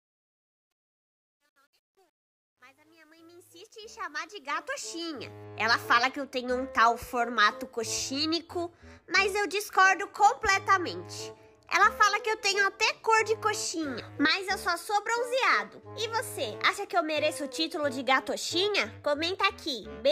Quer dizer, o meu nome é Cookie, mas a minha mãe me insiste em chamar de Gatoxinha. Ela fala que eu tenho um tal formato coxínico, mas eu discordo completamente. Ela fala que eu tenho até cor de coxinha, mas eu só sou bronzeado. E você, acha que eu mereço o título de gatoxinha? Comenta aqui.